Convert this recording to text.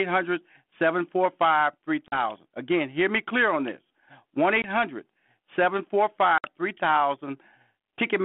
800 745 3000. Again, hear me clear on this 1 800 745 3000.